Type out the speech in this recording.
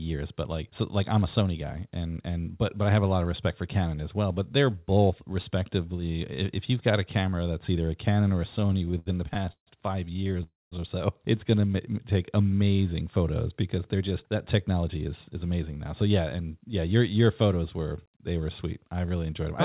years but like so like i'm a sony guy and and but but i have a lot of respect for canon as well but they're both respectively if you've got a camera that's either a canon or a sony within the past five years or so it's going to take amazing photos because they're just that technology is is amazing now so yeah and yeah your your photos were they were sweet. I really enjoyed them. I